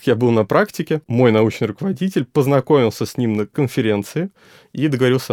я был на практике, мой научный руководитель познакомился с ним на конференции и договорился